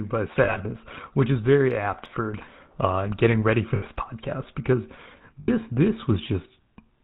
by sadness, which is very apt for uh, getting ready for this podcast because this this was just